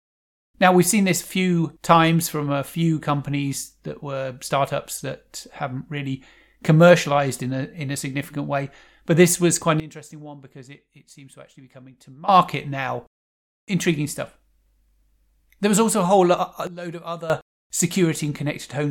Now, we've seen this a few times from a few companies that were startups that haven't really commercialized in a, in a significant way. But this was quite an interesting one because it, it seems to actually be coming to market now. Intriguing stuff. There was also a whole lo- a load of other security and connected home